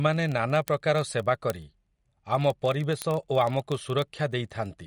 ଏମାନେ ନାନାପ୍ରକାର ସେବା କରି, ଆମ ପରିବେଶ ଓ ଆମକୁ ସୁରକ୍ଷା ଦେଇଥାନ୍ତି ।